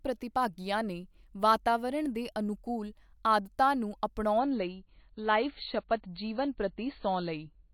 ਪ੍ਰਤੀਭਾਗੀਆਂ ਨੇ ਵਾਤਾਵਰਣ ਦੇ ਅਨੁਕੂਲ ਆਦਤਾਂ ਨੂੰ ਅਪਣਾਉਣ ਲਈ ਲਾਈਫ ਸ਼ਪਥ ਜੀਵਨ ਪ੍ਰਤੀ ਸਹੁੰ ਲਈ।